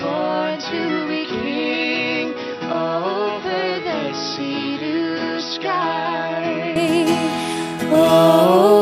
born to be king. Over the sea to Skye.